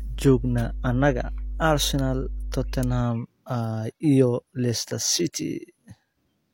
joognaa annaga, Arsenal, Tottenham iyo Leicester.